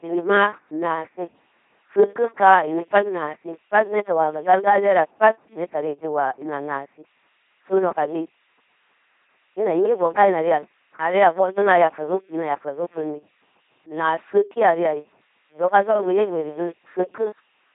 nenima nasə. səkin ka, e’ nima batə nasə patə netə ya gargagiya retə patə ta re'a'tə paktin nasə sai noka rek ina ekə bo̱o̱ka netə re'an sai a'a bo̱o̱ nə yasə joko kə nii. Na'asə səkiya'a ka. Do ka do'u go səki sə